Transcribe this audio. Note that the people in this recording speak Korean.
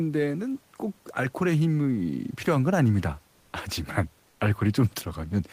데는 꼭 알코올의 힘이 필요한 건 아닙니다. 하지만 알코올이 좀 들어가면